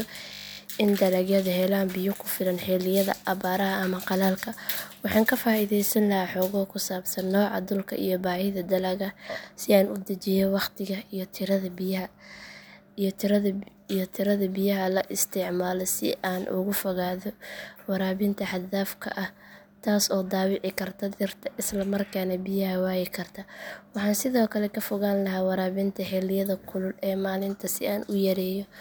in dalagyadu helaan biyo ku filan xilliyada abaaraha ama qalalka waxaan ka faa’iideysan lahaa xogo ku saabsan nooca dhulka iyo baahida dalagga si aan u dejiyo waqtiga iyo tirada biyaha la isticmaalo si aan uga fogaado waraabinta xad dhaafka ah taas oo dhaawici karta dhirta isla markaana biyaha waayi karta waxaan sidoo kale ka fogaan lahaa waraabinta xilliyada kulul ee maalintii si aan u yareeyo